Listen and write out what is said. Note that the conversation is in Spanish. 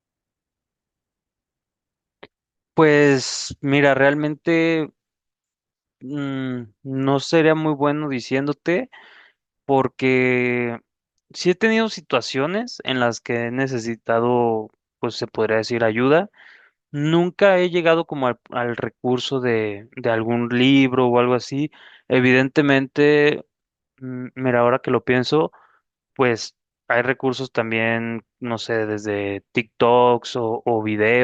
Pues mira, realmente mm, no sería muy bueno diciéndote. porque sí he tenido situaciones en las que he necesitado, pues se podría decir, ayuda. Nunca he llegado como al, al recurso de, de algún libro o algo así. Evidentemente, mm, mira, ahora que lo pienso, pues hay recursos también, no sé, desde TikToks o, o videos